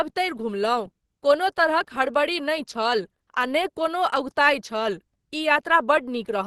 सभतरि घुमलहुँ, कोनो तरहक हड़बड़ी नहि छल आ नहि कोनो अगुताई छल, ई यात्रा बड्ड नीक